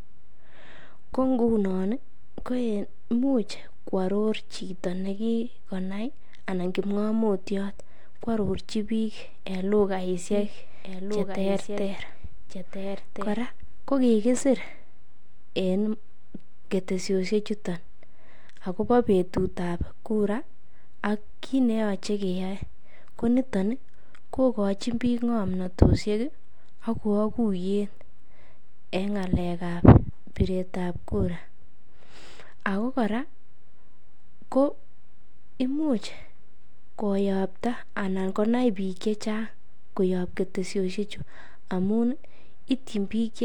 ngo ngunon iih komuch kworoor chito negigonai anan kipngomutyoot kworochi biik en lugaishek cheterter, koraa ko kigisiir en ketesosyeek chuton agobo betuut ab kura ak kiit neyoche keyoe, koniton iih kogochin biik ngomnotoshek iih ak kaguyeet en ngaleek ab bireet ab kura, ago kora ko imuch koyokta anai konai biik chechang koyoob ketesosyechu amuun ityiin biik